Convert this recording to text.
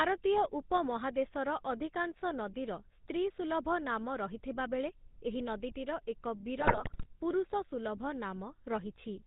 ଭାରତୀୟ ଉପମହାଦେଶର ଅଧିକାଂଶ ନଦୀର ସ୍ତ୍ରୀସୁଲଭ ନାମ ରହିଥିବା ବେଳେ, ଏହି ନଦୀଟିର ଏକ ବିରଳ ପୁରୁଷସୁଲଭ ନାମ ରହିଛି